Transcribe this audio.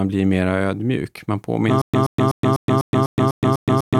blir mer ödmjuk. Man påminns